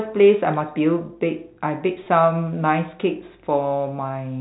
place I must be able to bake I bake some nice cakes for my